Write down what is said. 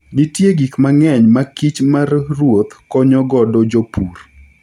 Nitie gik mang'eny ma kich mar ruoth konyo godo jopur.